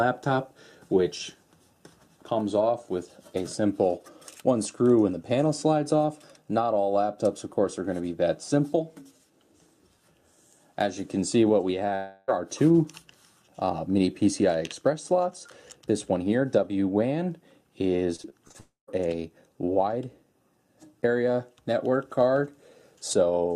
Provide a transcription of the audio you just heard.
laptop which comes off with a simple one screw and the panel slides off. Not all laptops of course are going to be that simple. As you can see what we have are two uh, mini PCI Express slots. This one here, WAN is for a wide area network card, so